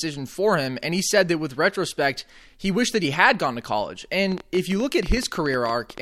decision for him. And he said that with retrospect, he wished that he had gone to college. And if you look at his career arc